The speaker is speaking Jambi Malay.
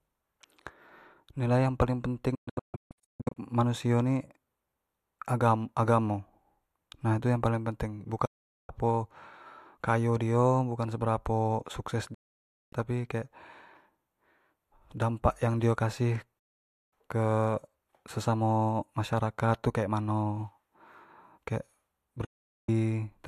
nilai yang paling penting dalam hidup manusio ni agam- agamo, nah itu yang paling penting bukan seberapo kayo dio, bukan seberapo sukses tapi kayak dampak yang dio kasih k- ke sesame masyarakat tu kek mano, kek berbagi